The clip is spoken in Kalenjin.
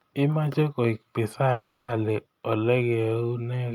Imeche koek pisali olegeunenge